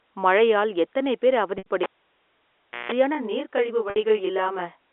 மழையால் எத்தனை பேர் அவதிப்படுகின்றனர் சரியான நீர் கழிவு வழிகள் இல்லாம